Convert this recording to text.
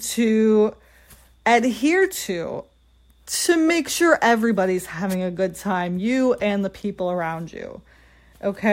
to adhere to to make sure everybody's having a good time, you and the people around you.